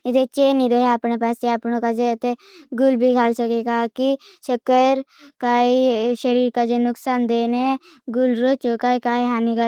एदेरचे नही रया। आपण पास चाह आपण काजे गुल भी घाल सके। ताकि शक्कर का ई शरीर का जो नुकसान दे नहीं। गुल रोज कोई का हानिकारक